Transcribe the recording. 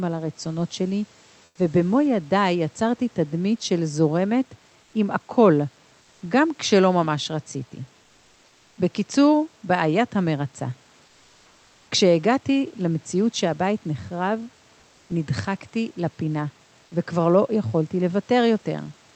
על הרצונות שלי, ובמו ידיי יצרתי תדמית של זורמת עם הכל, גם כשלא ממש רציתי. בקיצור, בעיית המרצה. כשהגעתי למציאות שהבית נחרב, נדחקתי לפינה, וכבר לא יכולתי לוותר יותר.